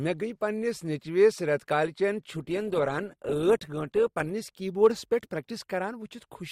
مےٚ گٔیہ پننس نیٚچوس ریتہٕ کالہ چن چھٹین دوران ٲٹھ گٲنٹہٕ پنٛنس کی بورڈس پیٹھ پریکٹس کران ؤچھتھ